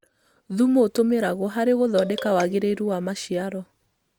Thumu ũtũmĩragwo harĩ gũthondeka wagĩrĩru wa maciaro.